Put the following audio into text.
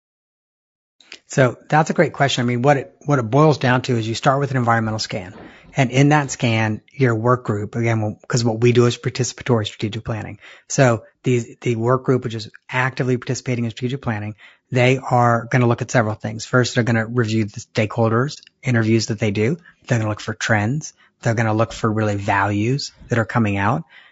So that's a great question. I mean, what it what it boils down to is you start with an environmental scan, and in that scan, your work group again, because what we do is participatory strategic planning. So the the work group, which is actively participating in strategic planning, they are going to look at several things. First, they're going to review the stakeholders interviews that they do. They're going to look for trends. They're going to look for really values that are coming out